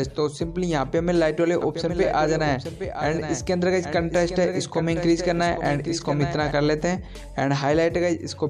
तो सिंपली यहाँ पे हमें लाइट वाले ऑप्शन पे आ जाना है एंड इसके अंदर का कंट्रास्ट है इसको हमें इंक्रीज करना है एंड इसको हम इतना कर लेते हैं एंड हाईलाइट है इसको